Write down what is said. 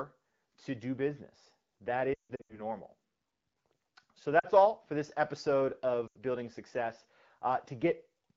to do business that is the new normal. So that's all for this episode of Building Success. Uh, to get